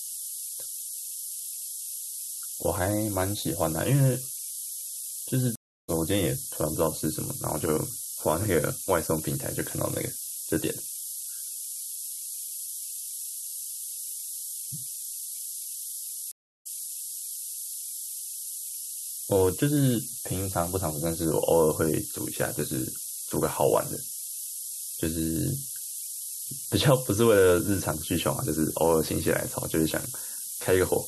我还蛮喜欢的啊因为就是说，我今天也突然不知道吃什么，然后就滑那个外送平台，就看到那个就点了。我就是平常不常煮，但是我偶尔会煮一下，就是煮个好玩的，就是 比较不是为了日常需求嘛，就是偶尔心血来潮，就是想开一个火，